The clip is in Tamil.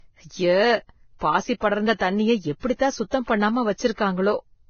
ஐய! பாசி படர்ந்த தண்ணிய எப்படித்தான் சுத்தம் பண்ணாம வச்சு இருக்காங்களோ!